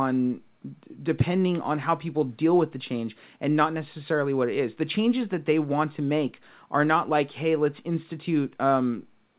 on depending on how people deal with the change and not necessarily what it is. The changes that they want to make are not like, hey, let's institute um,